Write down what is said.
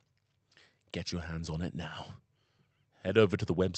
Get your hands on it now. Head over to the website